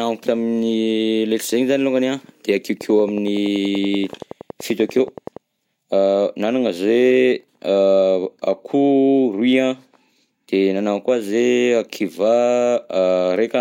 nagnanako tamin'ny leko zegny zany longany an de akeokeo amin'ny fito akeo, a nagnana zay a akoho roy an, de nagnana koa zay kivà raika,